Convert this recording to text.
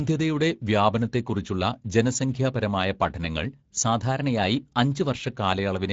വന്ധ്യതയുടെ വ്യാപനത്തെക്കുറിച്ചുള്ള ജനസംഖ്യാപരമായ പഠനങ്ങള്‍ സാധാരണയായി അഞ്ച് വർഷ കാലയളവിനെ